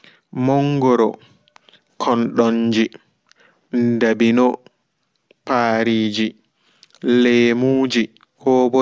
Mongoro kondonje ndaɓino paarije leemugo koɓo